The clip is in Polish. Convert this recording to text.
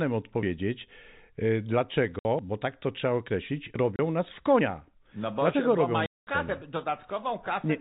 odpowiedzieć, y, dlaczego, bo tak to trzeba określić, robią nas w konia. No bo, Dlaczego bo robią mają kasę, konia? dodatkową kasę, Nie.